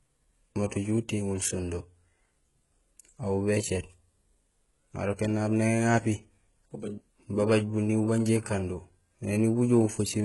mat uju utiŋul sindo aw bécét marok énaab néni éŋapi babaj buniiw banja ékando éni bujoow fasimi